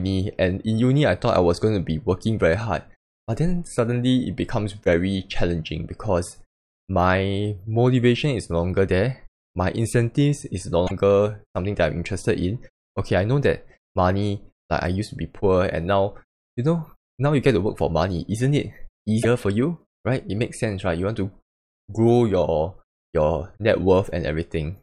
uni and in uni I thought I was going to be working very hard but then suddenly it becomes very challenging because my motivation is no longer there my incentives is no longer something that I'm interested in okay I know that money like I used to be poor and now you know now you get to work for money isn't it easier for you right it makes sense right you want to grow your your net worth and everything